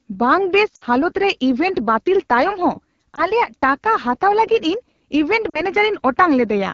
ᱵᱟᱝ ᱵᱮᱥ ᱦᱟᱞᱚᱛ ᱨᱮ ᱤᱵᱷᱮᱱᱴ ᱵᱟᱹᱛᱤᱞ ᱛᱟᱭᱚᱢ ᱦᱚᱸ ᱟᱞᱮᱭᱟᱜ ᱴᱟᱠᱟ ᱦᱟᱛᱟᱣ ᱞᱟᱹᱜᱤᱫ ᱤᱧ ᱤᱵᱷᱮᱱᱴ ᱢᱮᱱᱮᱡᱟᱨᱤᱧ ᱚᱴᱟᱝ ᱞᱮᱫᱮᱭᱟ